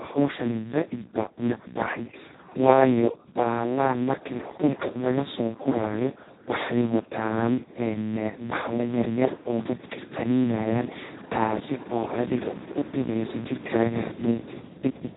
howshani zaid baan unecbahay waayo bahalaha markii dhulka lagasoo guraayo waxeey wataan bahala yaryar oo dadka qaninayaan taasi oo adiga kudhageyso jirkaaga hadhoow dhib u